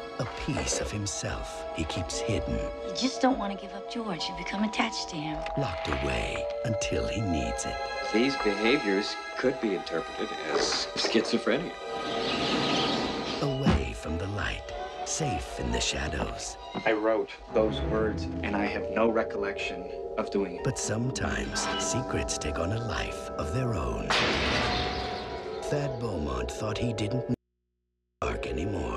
A piece of himself he keeps hidden. You just don't want to give up George. You become attached to him. Locked away until he needs it. These behaviors could be interpreted as schizophrenia. Away from the light, safe in the shadows. I wrote those words, and I have no recollection of doing it. But sometimes secrets take on a life of their own. Thad Beaumont thought he didn't Stark anymore.